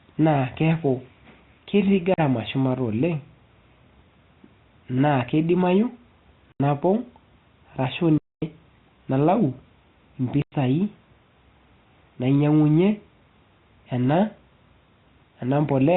naa keeku ketii gharama shumata oleng, naa kidimayu napong', arashu nalau impisai nainyang'unye ena, ena mpolea,